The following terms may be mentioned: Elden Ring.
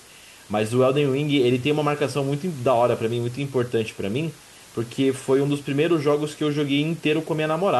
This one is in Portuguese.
Mas o Elden Ring, ele tem uma marcação muito im- da hora pra mim, muito importante pra mim, porque foi um dos primeiros jogos que eu joguei inteiro com a minha namorada,